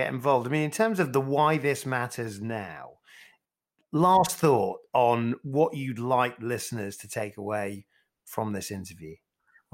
get involved. I mean, in terms of the why this matters now, last thought on what you'd like listeners to take away from this interview.